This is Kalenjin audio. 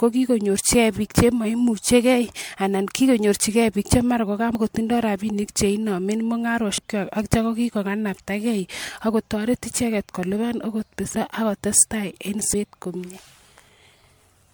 kokikonyorchigei biik chemaimuchigei anan kikonyorchigei biik che mara kokamokotondoi rabinik cheinomen mung'aroshek kwach atyo kokikokanaptakei akotoret icheget kolipan akot besendo akotestai en sobet komyee